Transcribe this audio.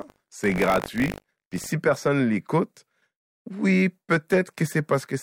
c'est gratuit, puis si personne l'écoute, oui, peut-être que c'est parce que